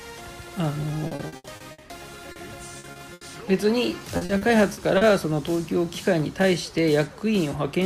あの別にアジア開発からその東京機関に対して役員を派遣